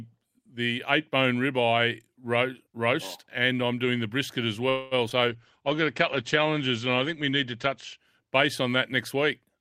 the eight bone ribeye ro- roast, oh. and I'm doing the brisket as well. So I've got a couple of challenges, and I think we need to touch base on that next week.